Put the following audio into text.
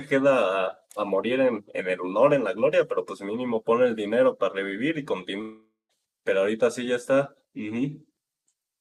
queda a, a morir en, en el honor, en la gloria, pero pues mínimo pone el dinero para revivir y continuar. Pero ahorita sí ya está. Ujú.